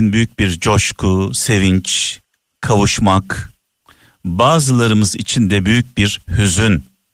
büyük bir coşku, sevinç, kavuşmak, bazılarımız için de büyük bir hüzün,